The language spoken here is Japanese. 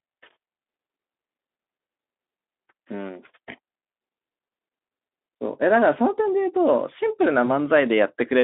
うん。そう。え、だからその点で言うと、シンプルな漫才でやってくれ